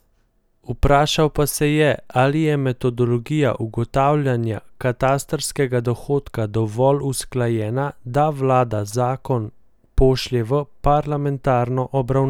Vprašal pa se je, ali je metodologija ugotavljanja katastrskega dohodka dovolj usklajena, da vlada zakon pošlje v parlamentarno